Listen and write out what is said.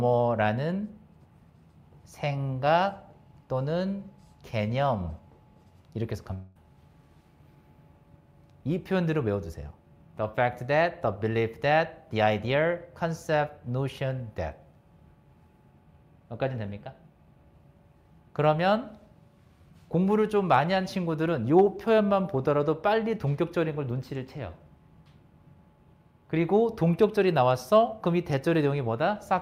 뭐뭐라는 생각 또는 개념 이렇게 해석합니다. 이 표현들을 외워두세요. The fact that, the belief that, the idea, concept, notion that 여기까지는 됩니까? 그러면 공부를 좀 많이 한 친구들은 이 표현만 보더라도 빨리 동격절인 걸 눈치를 채요. 그리고 동격절이 나왔어? 그럼 이 대절의 내용이 뭐다?